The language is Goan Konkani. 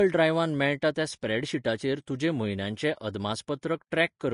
ड्रायव्हांत मेळटा त्या स्प्रॅडशीटाचेर तुजें म्हयन्याचें अदमासपत्रक ट्रॅक